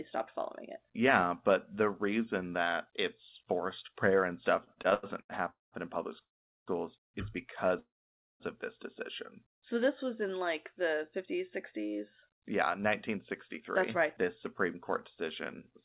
stopped following it. Yeah, but the reason that it's forced prayer and stuff doesn't happen in public schools is because of this decision. So this was in like the 50s, 60s. Yeah, 1963. That's right. This Supreme Court decision was